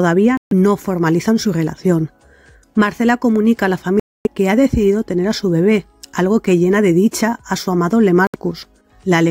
todavía no formalizan su relación. Marcela comunica a la familia que ha decidido tener a su bebé, algo que llena de dicha a su amado Lemarcus. La